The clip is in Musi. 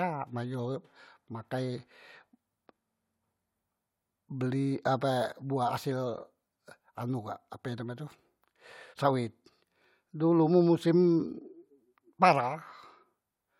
pacak bayo makai beli ape buah asel anu kak ape name tu sawet, dulu man musem para